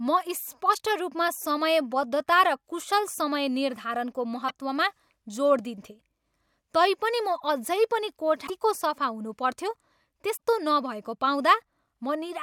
म स्पष्ट रूपमा समयबद्धता र कुशल समयनिर्धारणको महत्त्वमा जोड दिन्थेँ, तैपनि म अझै पनि कोठाहरू जतिको सफा हुनुपर्थ्यो त्यसो नभएको पाउँदा म